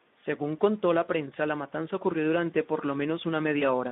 Según contó la prensa la matanza ocurrió durante por lo menos una media hora.